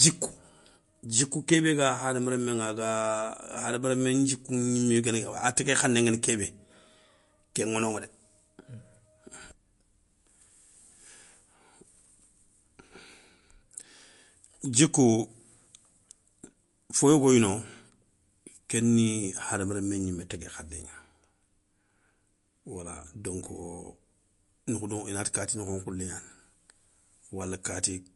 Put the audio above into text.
djikou, djikou ké bé ga hadama rémmé ŋa a ga, hadama rémé ndjikou gnimé, guéni a tégué khané nguéni kébé kéŋa noŋa dé, djikou foyogoy no kéni hadama rémé gnimé tégué khané gna. Wala donko noukhoudou inati kati nokho nkhoulé gnani, wala kati